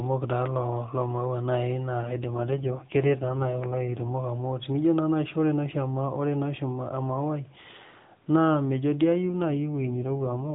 airemok loomaua naai kaidim nai atejo keret taa naji kulo airemok amu tinijo naai orenaa oshi ore naa oshi amauai naa mejo dii ayieu naai ewuei nirowua amu